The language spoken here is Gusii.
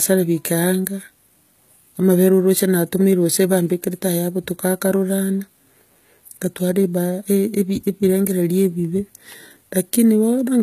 bikaanga, amabere oroche natomeirwe gose bambekerete aya obotuko akarurana, nkatwara eba- e- ebi- ebirengererio ebibe, lakini bono